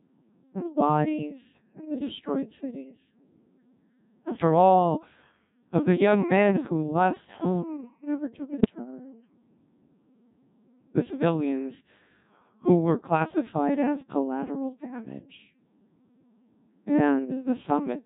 and the bodies and the destroyed cities, after all of the young men who left home never to return, the civilians who were classified as collateral damage, and the summits,